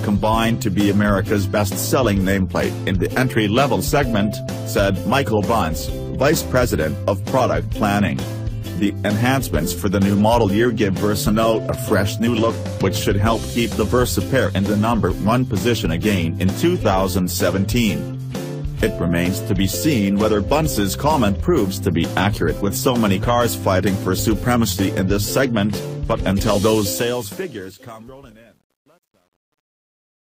combined to be America's best-selling nameplate in the entry-level segment, said Michael Bunce, Vice President of Product Planning the enhancements for the new model year give Versa Note a fresh new look, which should help keep the Versa pair in the number one position again in 2017. It remains to be seen whether Bunce's comment proves to be accurate with so many cars fighting for supremacy in this segment, but until those sales figures come rolling in, let's have a closer look at